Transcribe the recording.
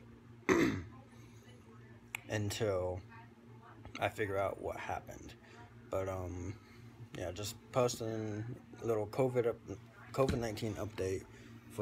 until I figure out what happened. But, um, yeah, just posting a little COVID up, COVID-19 update for